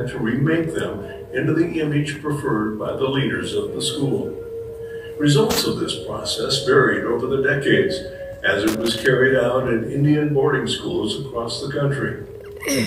to remake them into the image preferred by the leaders of the school. Results of this process varied over the decades as it was carried out in Indian boarding schools across the country.